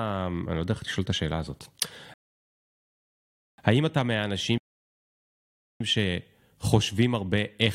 ה אני לא יודע איך לשאול את השאלה הזאת. האם אתה מהאנשים שחושבים הרבה איך